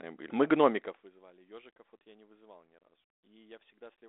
были. Мы гномиков вызывали, ежиков вот я не вызывал ни разу. И я всегда